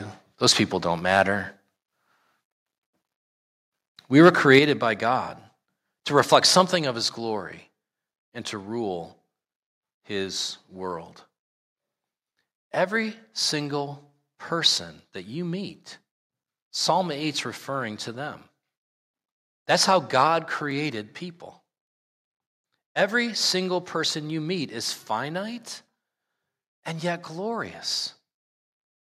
Those people don't matter. We were created by God to reflect something of his glory and to rule his world. Every single person that you meet, Psalm 8's referring to them. That's how God created people. Every single person you meet is finite and yet glorious,